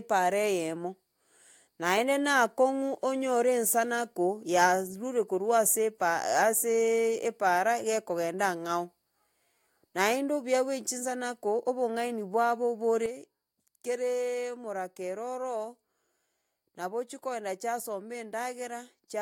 epaara eyemo. Naende na akong'u onyore ensenako yaz rure korwa ase epa aseee epara, gegokenda ang'ao. Naende obuya bwa chinsanako, obong'aini bwabo bore kereeee omorakera oroo nabo chikoenda chiasomba endagera